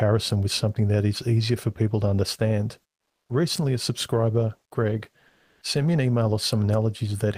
comparison with something that is easier for people to understand. Recently, a subscriber, Greg, sent me an email of some analogies that